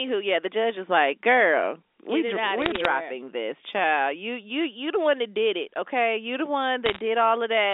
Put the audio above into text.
Anywho, yeah, the judge was like, "Girl, we dr- we're here. dropping this, child. You you you the one that did it, okay? You the one that did all of that.